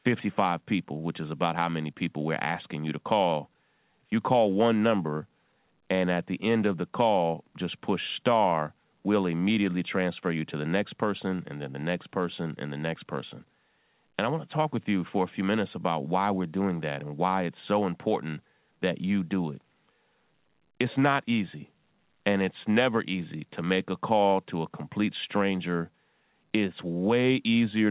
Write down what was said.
55 people, which is about how many people we're asking you to call, if you call one number and at the end of the call, just push star, we'll immediately transfer you to the next person and then the next person and the next person. And I want to talk with you for a few minutes about why we're doing that and why it's so important that you do it. It's not easy, and it's never easy to make a call to a complete stranger. It's way easier